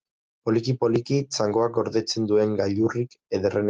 Poliki-poliki, txangoak gordetzen duen gailurrik